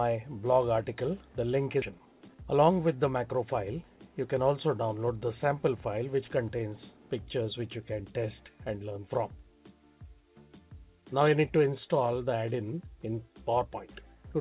my blog article. The link is description. Along with the macro file, you can also download the sample file which contains pictures which you can test and learn from. Now you need to install the add-in in PowerPoint. To